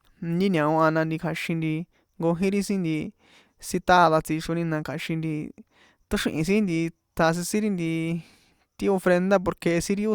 ní ñao na kja̱xin nkojin ri sin nti sin tádá tsixroni na kja̱xin nti tóxríhin sin nti tjasin sin ri nti ti ofrenda porque jehe sin ri